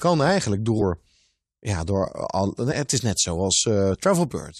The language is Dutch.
kan eigenlijk door, ja, door al, het is net zoals Travelbird,